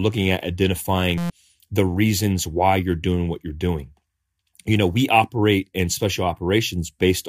looking at identifying the reasons why you're doing what you're doing. You know, we operate in special operations based